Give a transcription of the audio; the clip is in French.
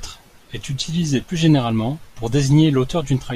est utilisé plus généralement pour désigner l'auteur d'une